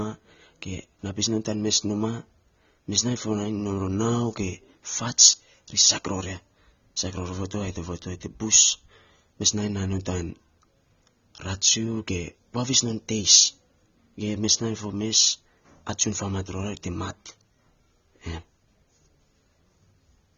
ge naa pis non tan mes numaa, mes nainy fo nainy nom ror nau, ge fats ri sak ror ya, sak ror voo tovei ana voo tovei te bus. Mes nainy na nom tan ratsuu ge vavis non teis ge mes nainy fo mes atsun famat ror ya ai te mat, em.